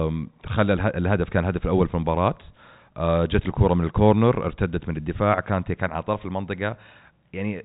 خلى الهدف كان الهدف الاول في المباراه آه جت الكوره من الكورنر ارتدت من الدفاع كانتي كان على طرف المنطقه يعني